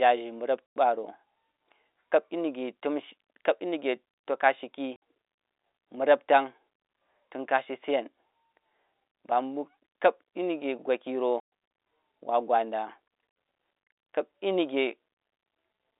zhazhi mbu rati baro kap yinike tomshi toka shiki mbu rabta tun kashi siyen kap yinike gwa ki ro wa gwannda kap yiniku